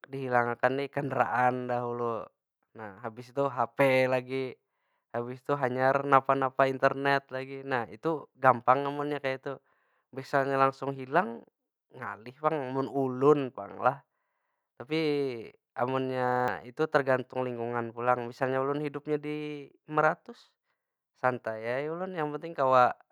dihilang akan nih kendaraan dahulu. Nah habis tu hape lagi. Habis tu hanyar napa- napa, internet lagi. Nah itu gampang amunnya kaytu. Misalnya langsugn hilang ngalih pang, mun ulun pang lah. Tapi amunnya itu, tergantung lingkungan pulang. Misalnya ulun hidupnya di meratus, santai ai ulun. Yang penting kawa